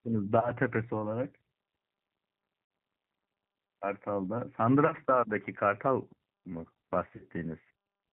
dağ tepesi olarak? Kartal'da. Sandras Dağı'ndaki Kartal mı bahsettiğiniz?